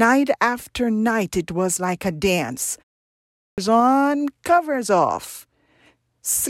Night after night, it was like a dance on, covers off.